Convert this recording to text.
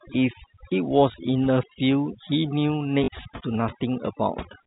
if it was in a field he knew next to nothing about